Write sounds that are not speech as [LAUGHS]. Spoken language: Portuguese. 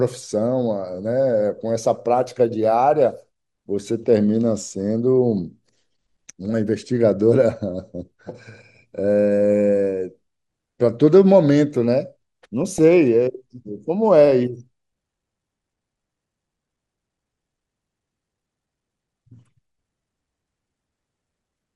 profissão, ah, né? Com essa prática diária, você termina sendo uma investigadora [LAUGHS] para todo momento, né? Não sei, é- como é isso,